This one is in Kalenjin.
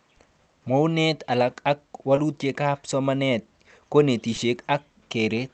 Mwounet alak ak walutikab somanet, konetishet ak keret